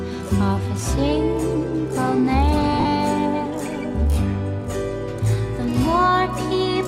off a ceiling.